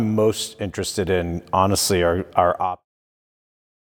most interested in, honestly, are, are Optum and Walmart.